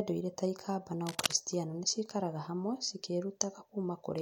ndũire ta Aikamba na Ũkristiano nĩ cikaraga hamwe, cikĩĩrutaga kuuma kũrĩ